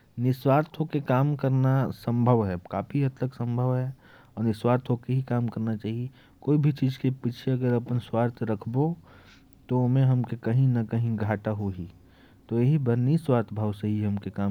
निस्वार्थ होके ही हमेशा काम करना चाही। कोई भी चीज के पीछे अपन स्वार्थ रखे से हमेशा हमके घाटा के सामना करना पड़ेल, और जो निस्वार्थ भाव से काम